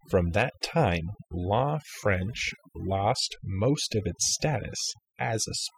From that time, Law French lost most of its status as a